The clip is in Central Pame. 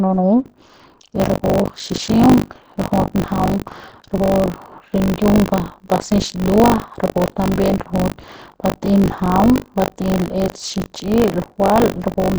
nunu y rapu xixiung rajuik njaung rapu ringiung basex dua rapu también batei njuang batei l'ets xichi'i ljual rapu